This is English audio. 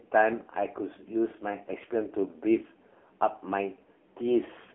time I could use my experience to beef up my thesis